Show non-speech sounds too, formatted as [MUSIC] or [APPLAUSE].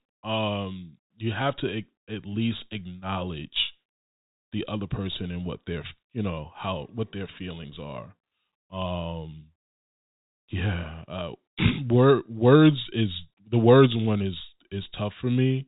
um, you have to at least acknowledge the other person and what their you know how what their feelings are. Um, yeah, uh, [CLEARS THROAT] word words is the words one is is tough for me.